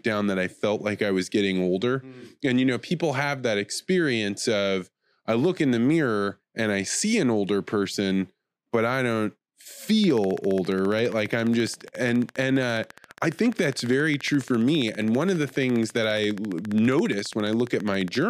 down that I felt like I was getting older. Mm. And, you know, people have that experience of I look in the mirror and I see an older person, but I don't feel older, right? Like I'm just, and, and, uh, I think that's very true for me. And one of the things that I notice when I look at my